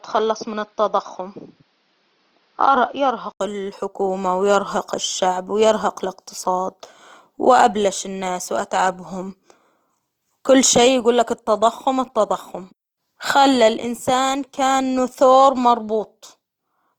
بتخلص من التضخم، يرهق الحكومة ويرهق الشعب ويرهق الإقتصاد، وأبلش الناس وأتعبهم، كل شي يقول لك التضخم التضخم، خلى الإنسان كأنه ثور مربوط